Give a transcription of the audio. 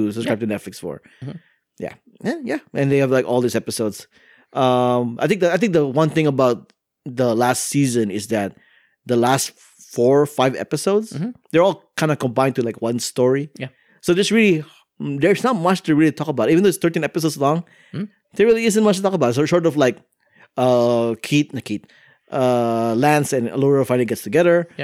subscribe yeah. to Netflix for. Mm-hmm. Yeah. yeah. yeah, and they have like all these episodes. Um, I think the I think the one thing about the last season is that the last four or five episodes mm-hmm. they're all kind of combined to like one story. Yeah, so there's really there's not much to really talk about, even though it's 13 episodes long. Mm-hmm. There really isn't much to talk about. So sort of like uh Keith, Keith, uh, Lance and Allura finally gets together. Yeah.